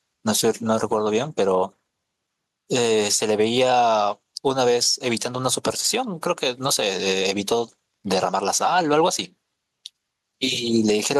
no sé, no recuerdo bien, pero eh, se le veía una vez evitando una superstición, creo que, no sé, eh, evitó derramar la sal o algo así. Y le dijeron,